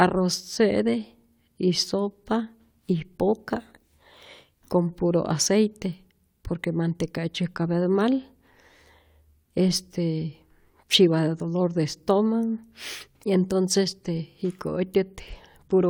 arroz se'te, y sopa y poka', con puro aceite por que manteca' tzäjkapyatä mal, este tzyi'patä dolor de estomago, y entonce jiko äjtyät puro